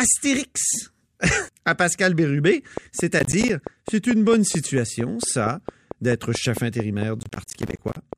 astérix à Pascal Bérubé, c'est-à-dire, c'est une bonne situation, ça, d'être chef intérimaire du Parti québécois.